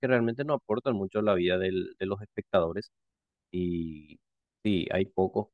que realmente no aportan mucho a la vida del- de los espectadores Y sí, hay pocos,